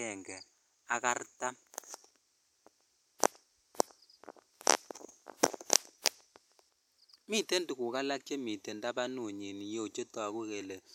agenge ak artam., miten tuguk alak chemiten tabanunyin netoku kele